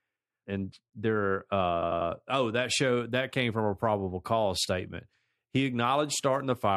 And there, uh, oh, that show that came from a probable cause statement. He acknowledged starting the fire,